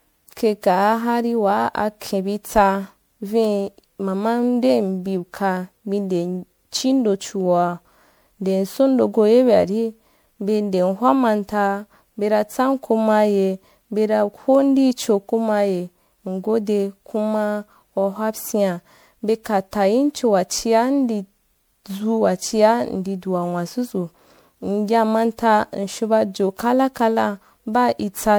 kaī gaa harî waa akhen bi tsaa vin’i maman dem biuka bi ndem chi do chunoa, nden so ndo go yo ibe’arī, be ndem hwa manta, be natsam di ko maye, bena hondicho komaye, ngode kuma, wa hwapyin’a, beka tayim cho wachia ndizu wachia ndidu wa awazuzu, m ya manta nshon ba jo kala kala baa itsajo